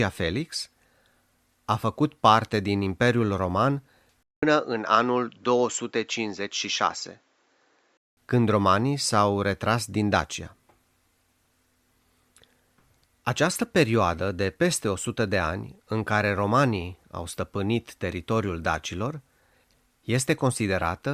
Felix a făcut parte din Imperiul Roman până în anul 256, când romanii s-au retras din Dacia. Această perioadă de peste 100 de ani în care romanii au stăpânit teritoriul dacilor este considerată